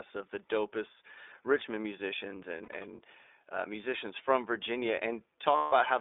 of the dopest Richmond musicians and and uh, musicians from Virginia and talk about how